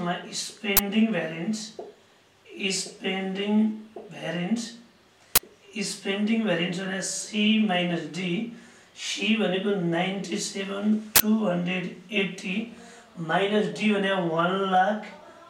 spending variance spending variance spending variance भने C minus D C भनेको ninety seven two hundred eighty minus D भने one lakh